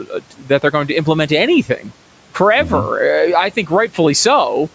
uh, that they're going to implement anything forever. Mm-hmm. Uh, I think rightfully so.